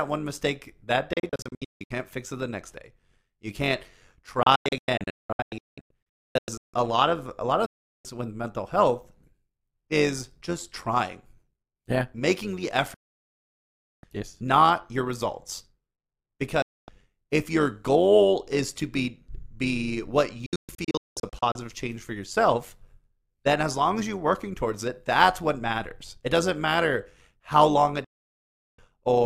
one mistake that day doesn't mean you can't fix it the next day. You can't try again and try again because a lot of a lot of with mental health is just trying. Yeah. Making the effort Yes. Not your results. Because if your goal is to be be what you feel is a positive change for yourself, then as long as you're working towards it, that's what matters. It doesn't matter how long it